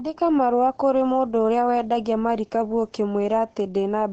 Andĩka marũa kũrĩ mũndũ ũrĩa wendagia marikabu ũkĩmwĩra atĩ ndĩna